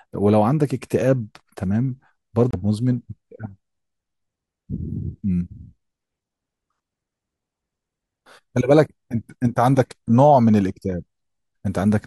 ولو عندك اكتئاب تمام برضه اكتئاب مزمن مم. خلي بالك انت انت عندك نوع من الاكتئاب انت عندك